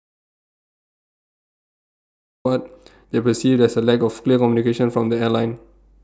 what they perceived as A lack of clear communication from the airline